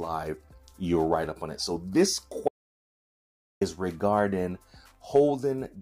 live, you're right up on it. So this question is regarding holding